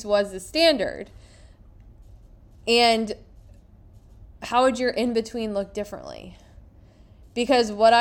was the standard. And how would your in between look differently? Because what